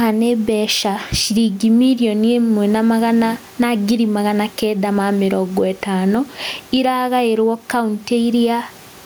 nĩ mbeca ciringi mirioni ĩmwe na magana na ngiri magana kenda ma mĩrongo ĩtano, iragaĩrwo kauntĩ iria